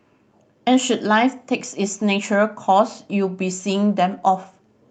and should life takes its nature course you'll be seeing them off